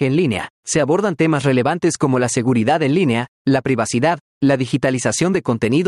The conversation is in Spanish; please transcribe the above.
en línea. Se abordan temas relevantes como la seguridad en línea, la privacidad, la digitalización de contenidos